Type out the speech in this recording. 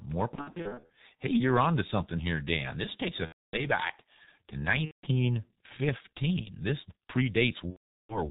more popular? Hey, you're on to something here, Dan. This takes us back to 1915. This predates